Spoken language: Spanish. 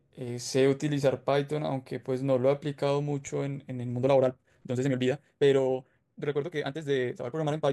eh, sé utilizar Python, aunque pues no lo he aplicado mucho en, en el mundo laboral, entonces se me olvida. Pero recuerdo que antes de saber programar en